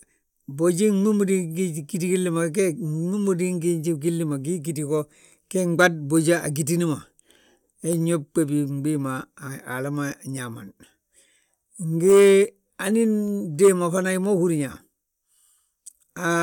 boji gmúmudin giti gilli ma giti wo ge nɓadi boja a gitini ma. He nyób ɓébi mbii ma Haala ma ñaamani. Ngi anín fdéma fana hi ma húrin yaa,